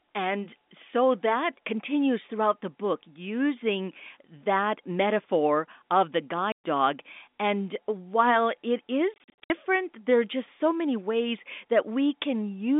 and so that continues throughout the book, using that metaphor of the guide dog. And while it is different, there are just so many ways that we can use